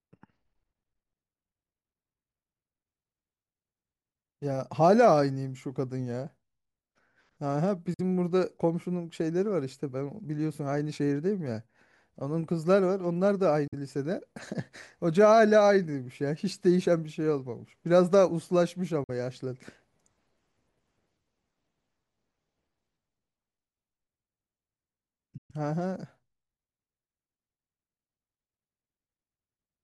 Ya hala aynıymış o kadın ya. Aha, bizim burada komşunun şeyleri var işte ben biliyorsun aynı şehirdeyim ya. Onun kızlar var onlar da aynı lisede. Hoca hala aynıymış ya hiç değişen bir şey olmamış. Biraz daha uslaşmış ama yaşlı. Aha.